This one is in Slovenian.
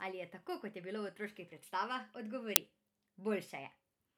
ali je tako, kot je bilo v otroških predstavah, odgovori: "Boljše je".